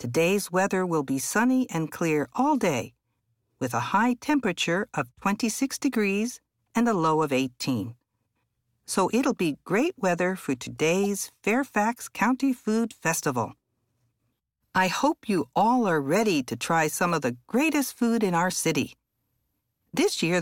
Today's weather will be sunny and clear all day, with a high temperature of 26 degrees and a low of 18. So it'll be great weather for today's Fairfax County Food Festival. I hope you all are ready to try some of the greatest food in our city. This year,